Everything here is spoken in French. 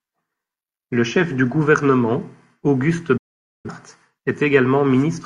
Le chef du gouvernement, Auguste Beernaert est également Ministre